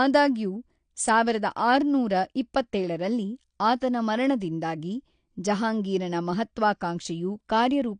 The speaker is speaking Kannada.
ಆದಾಗ್ಯೂ, ಸಾವಿರದ ಆರುನೂರ ಇಪ್ಪತ್ತೇಳರಲ್ಲಿ ಆತನ ಮರಣದಿಂದಾಗಿ, ಜಹಾಂಗೀರನ ಮಹತ್ವಾಕಾಂಕ್ಷೆಯು ಕಾರ್ಯರೂಪಕ್ಕೆ